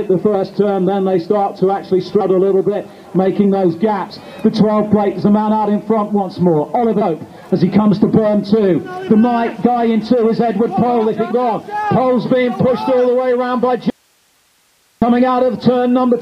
hit the first turn, then they start to actually stretch out a little bit, making those gaps. The 12 plate there's a man out in front once more. Oliver Cope as he comes to berm two. The might guy in two is Edward Pole if he on. Pole's being pushed all the way around by Jack Coming out of turn number